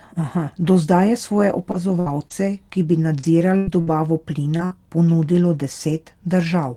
Do zdaj je svoje opazovalce, ki bi nadzirali dobavo plina, ponudilo deset držav.